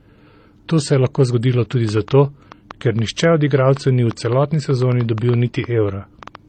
To se je lahko zgodilo tudi zato, ker nihče od igralcev ni v celotni sezoni dobil niti evra.